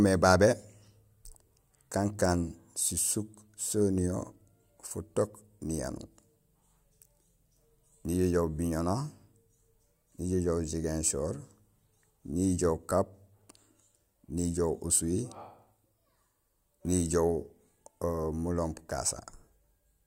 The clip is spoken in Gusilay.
babé kankaan sisuk soni futook niyanuur: nijojoow Bignona, nijojoow Ziguinchor, nijow Cap, nijoow Oussouye, nijoow Mlomp Cassa.